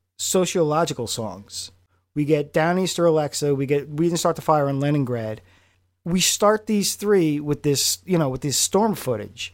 sociological songs. We get Down Easter Alexa, we get We Didn't Start the Fire in Leningrad. We start these three with this, you know, with this storm footage